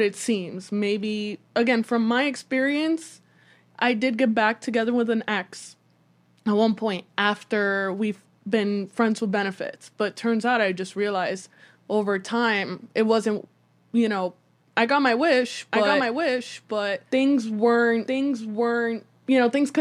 it seems. Maybe, again, from my experience, I did get back together with an ex at one point after we've been friends with benefits. But turns out I just realized over time it wasn't, you know, I got my wish, but things weren't, you know, things could